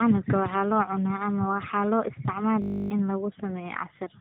canabka waxaa la cunaa ama waxaa loo isticmaalaa in lagu sameeyo casiir.